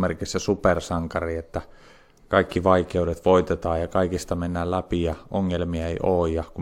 supersankari, että kaikki vaikeudet voitetaan ja kaikista mennään läpi ja ongelmia ei ole. Ja kun